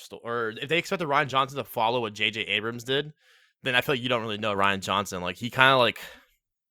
story, or if they expected Rian Johnson to follow what J.J. Abrams did, then I feel like you don't really know Rian Johnson. Like he kind of like